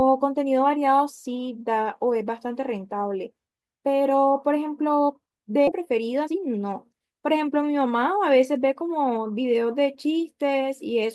o contenido variado sí da o es bastante rentable. Pero, por ejemplo, de preferido así, no. Por ejemplo, mi mamá a veces ve como videos de chistes y eso